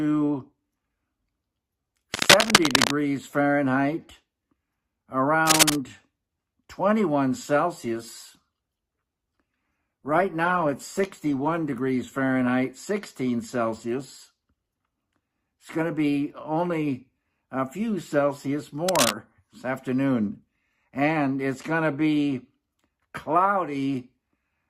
to 70 degrees Fahrenheit, around 21 Celsius. Right now, it's 61 degrees Fahrenheit, 16 Celsius. It's going to be only a few Celsius more this afternoon. And it's going to be cloudy